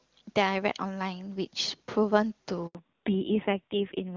that I read online which proven to be effective in